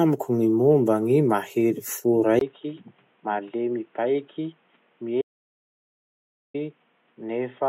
agnamiko gny momba gny mahery fo raiky malemy paiky miezaky nefa